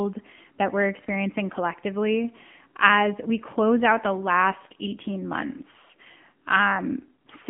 that we're experiencing collectively as we close out the last 18 months. Um,